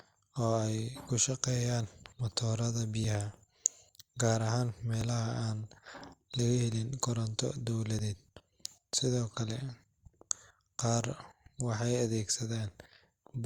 oo ay ku shaqeeyaan matoorada biyaha, gaar ahaan meelaha aan laga helin koronto dowladeed. Sidoo kale, qaar waxay adeegsadaan